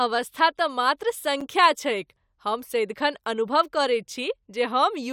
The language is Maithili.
अवस्था तँ मात्र सङ्ख्या छैक। हम सदिखन अनुभव करैत छी जे हम